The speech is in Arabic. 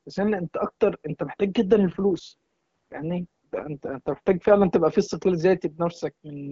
في سن أنت أكتر أنت محتاج جدا الفلوس يعني أنت أنت أنت محتاج فعلا تبقى في استقلال ذاتي بنفسك من